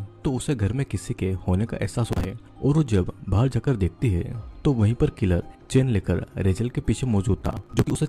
तो उसे घर में किसी के होने का एहसास होता है और वो जब बाहर जाकर देखती है तो वहीं पर किलर चेन लेकर रेचल के पीछे मौजूद था जो कि उसे